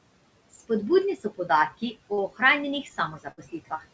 Spodbudni so podatki o ohranjenih samozaposlitvah.